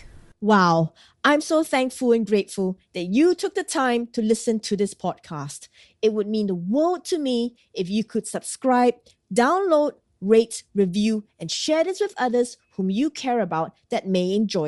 Wow, I'm so thankful and grateful that you took the time to listen to this podcast. It would mean the world to me if you could subscribe, download, rate, review, and share this with others whom you care about that may enjoy